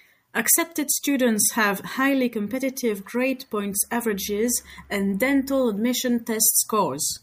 Accepted students have highly competitive grade point averages and dental admission test scores.